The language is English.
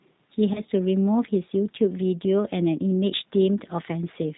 he has to remove his YouTube video and an image deemed offensive